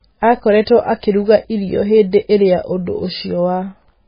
Akoretwo akĩruga irĩo hĩndĩ ĩrĩa ũndũũcio wa